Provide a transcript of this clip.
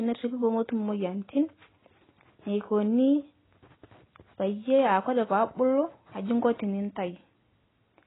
teneripi pomotum moyianitin, neikoni payie aaku Kore peebulu aji inko tinitai,